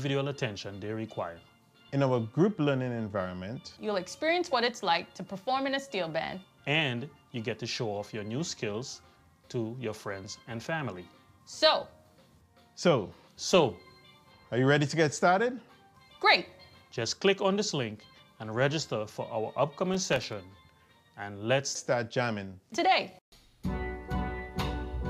individual attention they require. In our group learning environment, you'll experience what it's like to perform in a steel band. And you get to show off your new skills to your friends and family. So. So. So. Are you ready to get started? Great. Just click on this link and register for our upcoming session. And let's start jamming. Today.